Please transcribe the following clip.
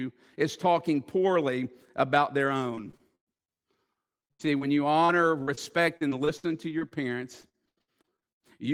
is talking poorly about their own. You see, when you honor, respect, and listen to your parents, you